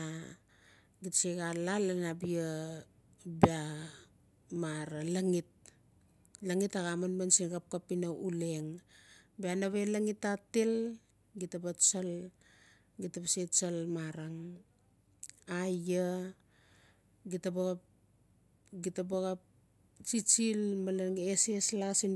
se xaa laa lalan abia bia marang laxit a xaa manman lalan xapxap ina uleng bia nave laxit atil xeta tsal xeta baa se tsa mara aia xeta baa xap tsitsil malen eses laa sin